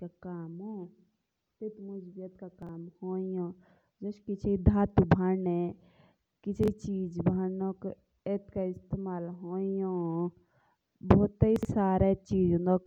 सोजियानोक